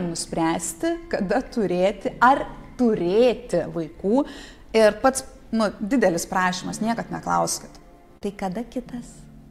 nuspręsti, kada turėti ar turėti vaikų. Ir pats nu, didelis prašymas, niekad neklauskit. Tai kada kitas?